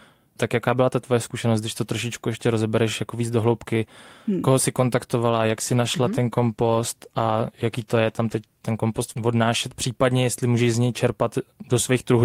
Tak jaká byla ta tvoje zkušenost, když to trošičku ještě rozebereš jako víc do hloubky? Hmm. Koho si kontaktovala, jak si našla hmm. ten kompost a jaký to je tam teď ten kompost odnášet, případně jestli můžeš z něj čerpat do svých